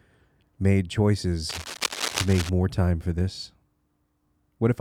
made choices to make more time for this? What if